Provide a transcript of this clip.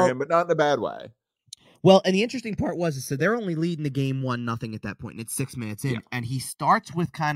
for him, but not in a bad way. Well, and the interesting part was is so they're only leading the game one nothing at that point, and it's six minutes in, yeah. and he starts with kind